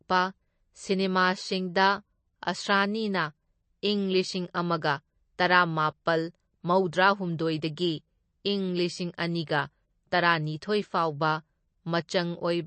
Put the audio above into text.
ꯁꯤꯅꯦꯃꯥꯁꯤꯡꯗ ꯑꯁ꯭ꯔꯥꯅꯤꯅ ꯏꯪ ꯂꯤꯁꯤꯡ ꯑꯃꯒ ꯇꯔꯥꯃꯥꯄꯜ ꯃꯧꯗ꯭ꯔꯥꯍꯨꯝꯗꯣꯢꯗꯒꯤ ꯢꯪ ꯂꯤꯁꯤꯡ ꯑꯅꯤꯒ ꯇꯔꯥꯅꯤꯊꯣꯢ ꯐꯥꯎꯕ ꯃꯆꯪ ꯑꯣꯢꯕ